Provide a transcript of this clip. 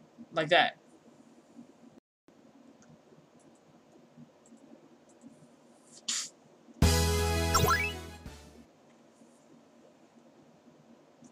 like that